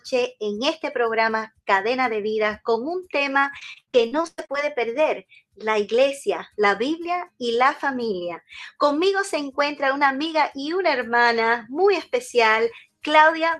noche en este programa Cadena de Vida con un tema que no se puede perder, la iglesia, la Biblia y la familia. Conmigo se encuentra una amiga y una hermana muy especial, Claudia